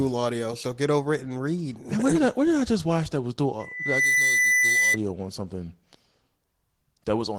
Dual audio. So get over it and read. what did I did I just watch that was dual uh, that I just noticed was dual audio on something that was on